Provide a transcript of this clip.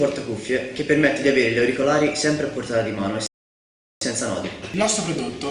portacuffie che permette di avere gli auricolari sempre a portata di mano e senza nodi. Il nostro prodotto